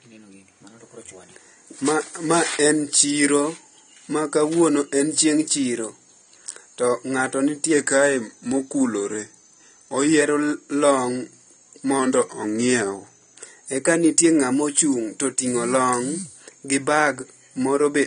Ma ma en chiro ma kawuono en chieng' chiro. To ng'ato nitie kae mokulore ,oyiero long' mondo ong'iew. Eka nitie ng'amo chung' toting'o long gi bag moro be